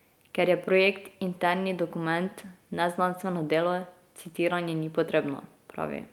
Ker je projekt interni dokument, ne znanstveno delo, citiranje ni potrebno, pravi.